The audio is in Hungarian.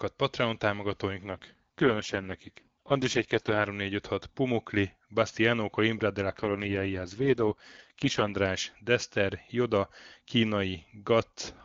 Patreon támogatóinknak, különösen nekik. Andris 1 2 3 4 5 6 Pumukli, Bastiano Coimbra de la Caronilla Iaz Védó, Kis András, Dester, Joda, Kínai, Gatt,